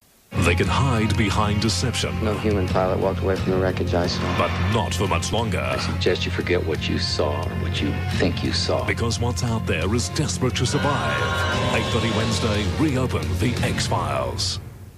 They can hide behind deception. No human pilot walked away from the wreckage I saw. But not for much longer. I suggest you forget what you saw what you think you saw. Because what's out there is desperate to survive. 8.30 Wednesday, reopen The X-Files.